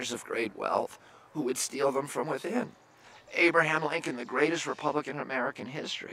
of great wealth who would steal them from within. Abraham Lincoln, the greatest Republican in American history,